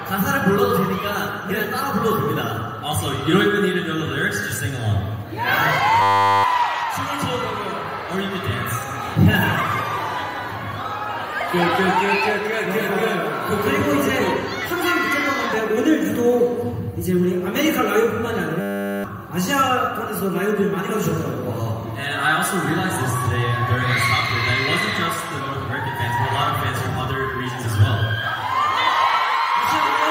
가사를 불러도 되니까 그냥 따라 불러도 됩니다. Also, you don't even need to know the lyrics, just sing along. 춤을 춰도 되고, or you can dance. good, good, good, good, good, good, good. 그리고 이제 항상 오늘 유독 이제 우리 아메리카 라이브뿐만이 아니라 아시아 통해서 라이브를 많이 가주셨더라고요. And I also realized this today during this talk here that it wasn't just the North American fans, but a lot of fans from other regions as well. 아시아 여러분